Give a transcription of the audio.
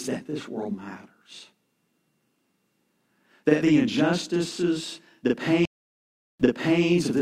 that this world matters, that the injustices, the pains of this